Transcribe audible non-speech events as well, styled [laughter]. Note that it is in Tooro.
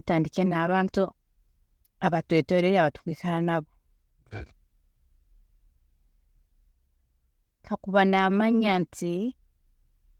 ﻿Kantandike nabantu abatwetoorwiire abu twiikara nabo, [noise] kakuba namanya nti